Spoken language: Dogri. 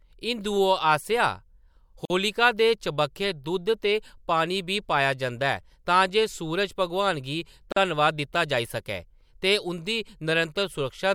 हिंदुएं आसेआ होलिका दे चबक्खै दुद्ध ते पानी बी पाया जंदा ऐ तां जे सूरज भगवान गी धन्नवाद दित्ता जाई सकै ते उंʼदी नरंतर सुरक्षा